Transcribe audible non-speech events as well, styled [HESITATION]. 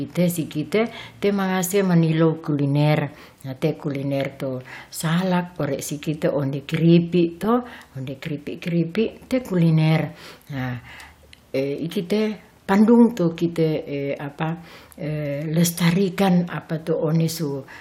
sikite te mangase manilow kuliner na te kuliner tu salak ore' sikite onde keripik to onde keripik keripik te kuliner, [HESITATION] ikite pandung tu kite lestarikan apa tu onesu